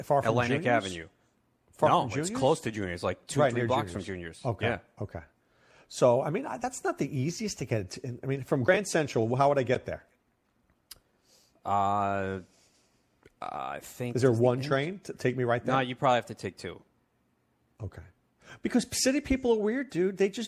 far from Atlantic juniors? Avenue. Far no, it's close to Juniors, like two right, three blocks juniors. from Juniors. Okay, yeah. okay. So I mean, I, that's not the easiest to get. To, I mean, from Grand Central, how would I get there? Uh I think. Is there one the train to take me right there? No, you probably have to take two. Okay. Because city people are weird, dude. They just